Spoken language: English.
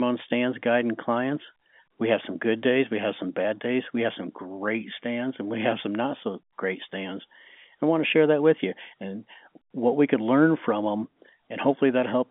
on stands guiding clients. We have some good days, we have some bad days, we have some great stands, and we have some not so great stands. I want to share that with you and what we could learn from them, and hopefully that'll help